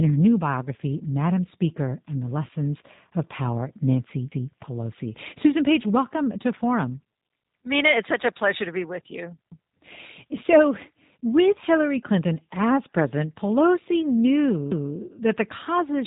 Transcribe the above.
her new biography, Madam Speaker and the Lessons of Power, Nancy Pelosi. Susan Page, welcome to Forum. Mina, it's such a pleasure to be with you. So, with Hillary Clinton as president, Pelosi knew that the causes